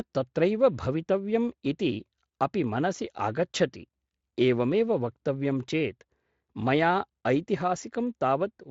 तत्रैव भवितव्यम् इति अपि मनसि आगच्छति एवमेव वक्तव्यं चेत् मया ऐतिहासिकं तावत्